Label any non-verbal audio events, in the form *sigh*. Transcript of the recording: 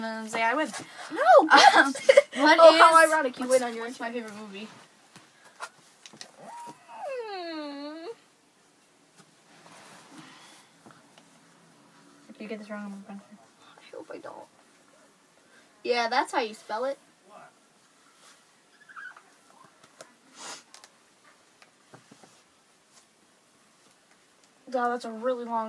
gonna say I win. No! Um, *laughs* oh, how ironic you win on your my favorite movie? Hmm. If you get this wrong, I'm gonna I hope I don't. Yeah, that's how you spell it. God, that's a really long